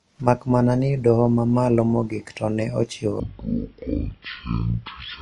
Makmana ni doho ma malo mogik to ne ochiwo dwoko chieng tich